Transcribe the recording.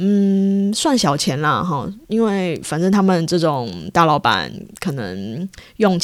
嗯，算小钱啦哈。因为反正他们这种大老板，可能用